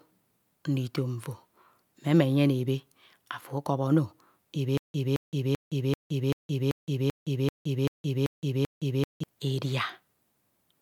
ndito mfo, mme emenyene ebe afo ọkọp ono ebe edia,